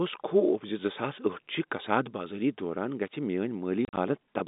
اوس خوف زِ زٕساس أٹھ چِہ کساد بازاری دوران گژھ میٲنۍ مٲلی حالت تباہ